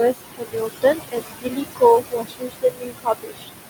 Hamilton and Billy Koh was recently published